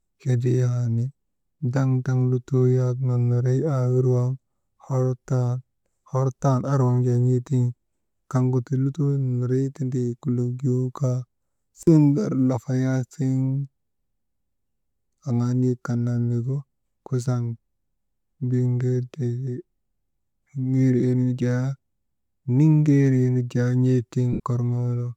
kindriyani, daŋ, daŋ lutoo yak nonoroy aa wirwaŋ hortan, hortan ar waŋ jaa n̰eetiŋ kaŋgu tii lutoo nonorey ti ndrii kulak guyoo kaa, sundar lafayaa tiŋ aŋaa niyek kan naa miigu kusaŋ mbiŋgertee ti, «hesitation» niŋeeree nujaa n̰ee tiŋ